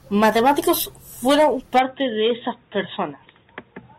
matemáticos fueron parte de esas personas.